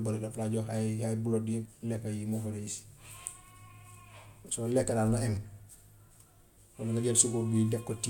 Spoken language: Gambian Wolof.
bari daf laa jox ay ay bloat yëpp, lekk yi. So lekk daal na em, mën nga jël soucoupe bi def ko